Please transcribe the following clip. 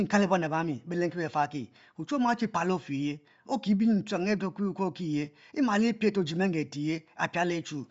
nka lo buan abami be lenki befaki ochuwue omalo ochi okiye, imel epie are ojie menge iteye apiale achu